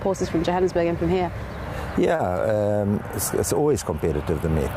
horses from Johannesburg and from here. Yeah, um, it's, it's, always competitive, the Met.